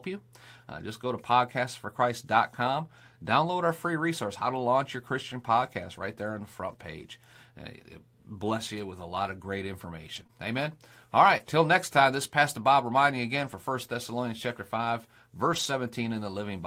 you. Uh, just go to podcastsforchrist.com. Download our free resource, How to Launch Your Christian Podcast, right there on the front page. Uh, bless you with a lot of great information. Amen. All right, till next time, this Pastor Bob reminding you again for 1 Thessalonians chapter 5, verse 17 in the Living